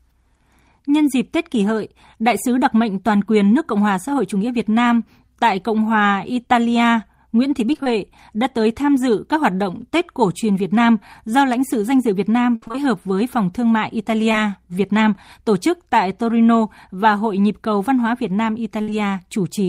Nhân dịp Tết kỷ hợi, đại sứ đặc mệnh toàn quyền nước Cộng hòa xã hội chủ nghĩa Việt Nam tại Cộng hòa Italia Nguyễn Thị Bích Huệ đã tới tham dự các hoạt động Tết cổ truyền Việt Nam do lãnh sự danh dự Việt Nam phối hợp với Phòng Thương mại Italia Việt Nam tổ chức tại Torino và Hội nhịp cầu văn hóa Việt Nam Italia chủ trì